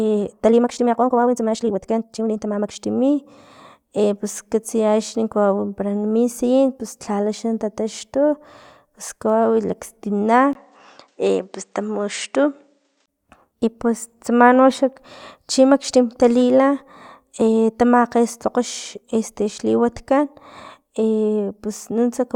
Etalimaxtimikgo kawau tsama xliwat kan chiwani tamamaxtimi pus katsiya axni kawau para na min sayin lha la xa tataxtu pus kawau stina e pus tamuxto i pues tsama noxa chi maxtim talila e tamakgestok xliwatkan i pus nuntsa